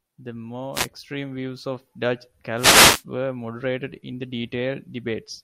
The more extreme views of Dutch Calvinists were moderated in the detailed debates.